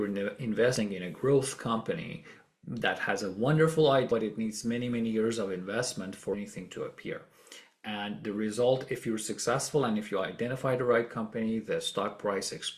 investing in a growth company that has a wonderful idea, but it needs many, many years of investment for anything to appear. And the result, if you're successful and if you identify the right company, the stock price